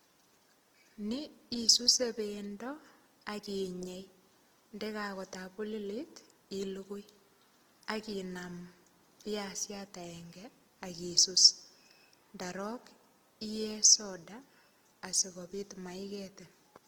Ni isuse pendo, akinyei. Ndekakotabulilit, ilugui. Akinam viasiat agenge, akisus. Ndarop, iee soda, asikobit maiketin.